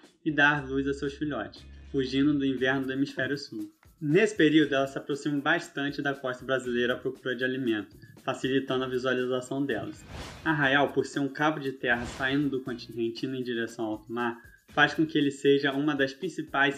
e dar luz a seus filhotes, fugindo do inverno do hemisfério sul. Nesse período, elas se aproximam bastante da costa brasileira à procura de alimento, facilitando a visualização delas. Arraial, por ser um cabo de terra saindo do continente indo em direção ao alto mar, faz com que ele seja uma das principais